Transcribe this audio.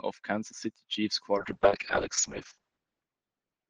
of Kansas City Chiefs quarterback Alex Smith.